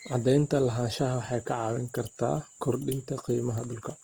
Cadaynta lahaanshaha waxay kaa caawin kartaa kordhinta qiimaha dhulka.